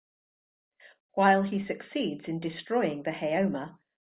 While he succeeds in destroying the Haoma,